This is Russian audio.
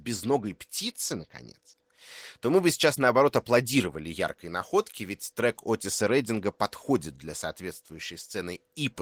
безногой птицы, наконец, то мы бы сейчас, наоборот, аплодировали яркой находке, ведь трек Отиса Рейдинга подходит для соответствующей сцены и по